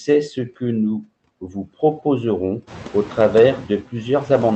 c’est ce que nous vous proposerons au travers de plusieurs